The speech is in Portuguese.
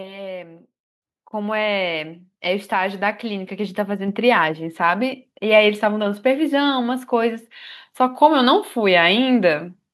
é. como é, é o estágio da clínica que a gente tá fazendo triagem, sabe? E aí eles estavam dando supervisão, umas coisas. Só como eu não fui ainda,